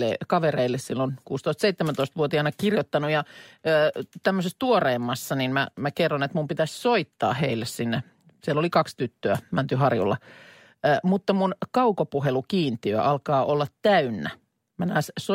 kielikurssikavereille silloin 16-17-vuotiaana kirjoittanut. Ja ö, tämmöisessä tuoreemmassa, niin mä, mä kerron, että mun pitäisi soittaa heille sinne. Siellä oli kaksi tyttöä Mäntyharjulla. Ö, mutta mun kaukopuhelukiintiö alkaa olla täynnä. Mä näin